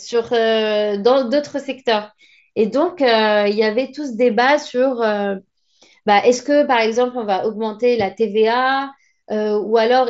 sur euh, dans d'autres secteurs. Et donc, euh, il y avait tout ce débat sur euh, bah, est-ce que, par exemple, on va augmenter la TVA euh, ou alors